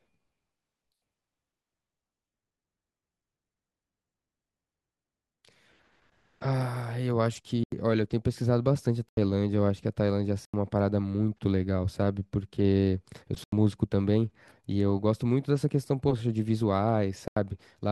Ah, eu acho que, olha, eu tenho pesquisado bastante a Tailândia, eu acho que a Tailândia ia ser uma parada muito legal, sabe? Porque eu sou músico também e eu gosto muito dessa questão, poxa, de visuais, sabe? Lá